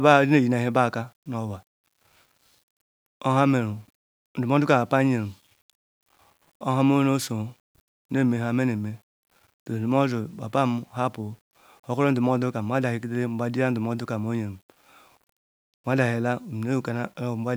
ye anyi nu ahua be aka nu anwa, ya ohe meru su ndumondu ka papam yeru ohu nu no soo ne me nhe ne me till me diru papam habue kwekale ndumandu ka ma dayigide ngbudiya ndumondu ka o yeru, ma oliyela nabadiya